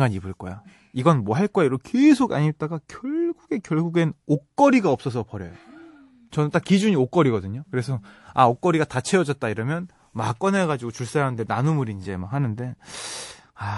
입을 거야. 이건 뭐 할 거야. 이렇게 계속 안 입다가 결국에 결국엔 옷걸이가 없어서 버려요. 저는 딱 기준이 옷걸이거든요. 그래서 아 옷걸이가 다 채워졌다 이러면 막 꺼내가지고 줄 사람들 나눔을 이제 막 하는데 아